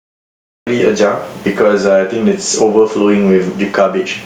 slightly ajar because I think it's overflowing with garbage